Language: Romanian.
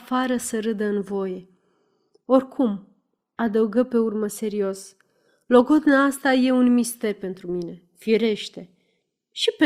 afară să râdă în voie. Oricum, adăugă pe urmă serios, logodna asta e un mister pentru mine, firește, și